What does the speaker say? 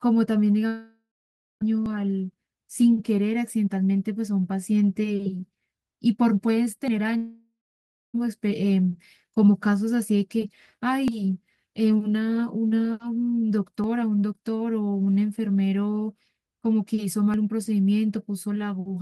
como también digamos daño al, sin querer, accidentalmente, pues a un paciente y, y por puedes tener años, como, espe- em, como casos así de que, ay, eh, una, una un doctora, un doctor o un enfermero como que hizo mal un procedimiento, puso la aguja